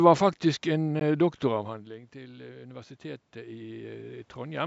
var faktisk en doktoravhandling til Universitetet i Trondhjem.